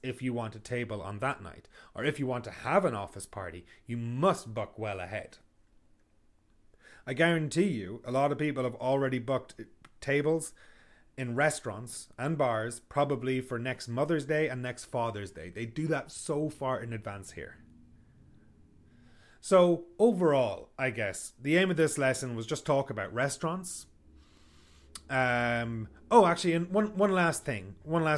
if you want a table on that night, or if you want to have an office party, you must book well ahead. I guarantee you, a lot of people have already booked tables in restaurants and bars probably for next Mother's Day and next Father's Day. They do that so far in advance here. So, overall, I guess the aim of this lesson was just talk about restaurants. Um, oh, actually, and one, one last thing, one last